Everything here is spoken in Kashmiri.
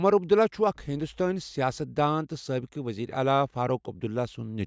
عُمَر عبدالله چھُ اَکھ ہِندوستٲنؠ سِیاسَتدان تہٕ سٲبِقہ ؤزیٖرِ اعلیٰ فاروق عبدالله سُنٛد